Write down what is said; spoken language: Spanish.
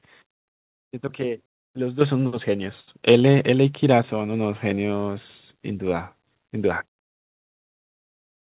Siento que los dos son unos genios. L, L y Kira son unos genios, induda, indudable.